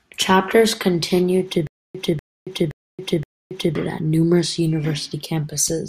Chapters continue to be at numerous university campuses.